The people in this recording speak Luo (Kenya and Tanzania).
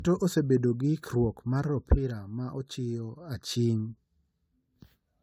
osebedo gi ikruok mar opira ma ochiyo aching .